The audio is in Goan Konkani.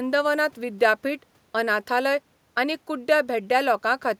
आनंदवनांत विद्यापीठ, अनाथालय आनी कुड्ड्या भेड्ड्या लोकांखातीर